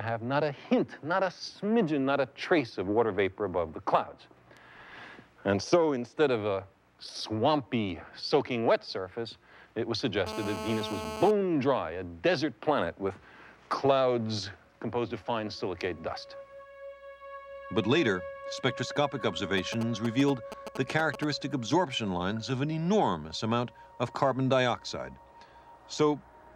have not a hint, not a smidgen, not a trace of water vapor above the clouds. And so instead of a swampy, soaking wet surface, it was suggested that Venus was bone dry, a desert planet with clouds composed of fine silicate dust. But later, spectroscopic observations revealed the characteristic absorption lines of an enormous amount of carbon dioxide. So,